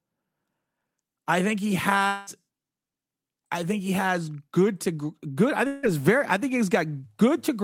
I think he has. I think he has good to good. I has very. I think he's got good to